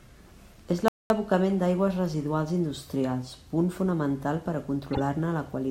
És l'abocament d'aigües residuals industrials punt fonamental per a controlar-ne la